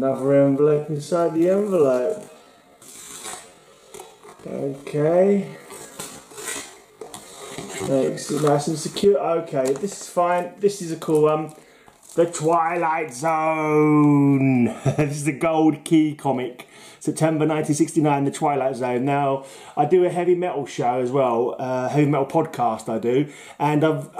another envelope inside the envelope. Okay, makes it nice and secure. Okay, this is fine. This is a cool one. The Twilight Zone. this is the Gold Key comic. September 1969, The Twilight Zone. Now, I do a heavy metal show as well, uh, heavy metal podcast I do, and I've, i